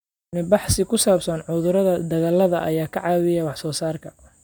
Cilmi-baadhis ku saabsan cudurrada dalagga ayaa ka caawiya wax-soo-saarka.